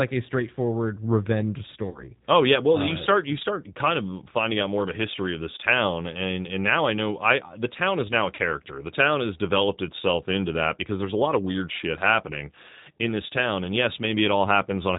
like a straightforward revenge story. Oh yeah, well uh, you start you start kind of finding out more of a history of this town, and and now I know I the town is now a character. The town has developed itself into that because there's a lot of weird shit happening, in this town. And yes, maybe it all happens on